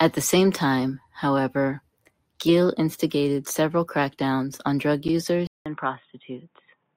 At the same time, however, Gil instigated several crackdowns on drug users and prostitutes.